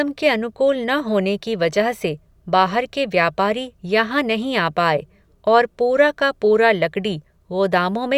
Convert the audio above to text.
के अनुकूल न होने की वजह से, बाहर के व्यापारी यहां नहीं आ पाए, और पूरा का पूरा लकडी, ग़ोदामों में,